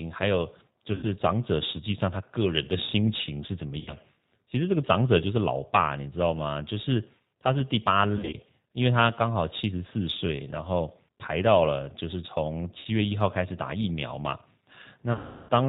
还有。就是长者实际上他个人的心情是怎么其实这个长者就是老爸，你知道吗？就是他是第八类，因为他刚好七十四岁，然后排到了，就是从七月一号开始打疫苗嘛。那当